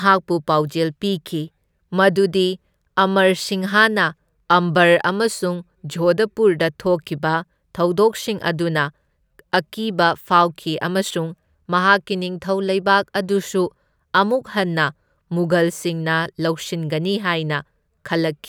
ꯃꯍꯥꯛꯄꯨ ꯄꯥꯎꯖꯦꯜ ꯄꯤꯈꯤ, ꯃꯗꯨꯗꯤ ꯑꯃꯔ ꯁꯤꯡꯍꯅ ꯑꯝꯕꯔ ꯑꯃꯁꯨꯡ ꯖꯣꯙꯄꯨꯔꯗ ꯊꯣꯛꯈꯤꯕ ꯊꯧꯗꯣꯛꯁꯤꯡ ꯑꯗꯨꯅ ꯑꯀꯤꯕ ꯐꯥꯎꯈꯤ ꯑꯃꯁꯨꯡ ꯃꯍꯥꯛꯀꯤ ꯅꯤꯡꯊꯧ ꯂꯩꯕꯥꯛ ꯑꯗꯨꯁꯨ ꯑꯃꯨꯛ ꯍꯟꯅ ꯃꯨꯘꯜꯁꯤꯡꯅ ꯂꯧꯁꯤꯟꯒꯅꯤ ꯍꯥꯏꯅ ꯈꯜꯂꯛꯈꯤ꯫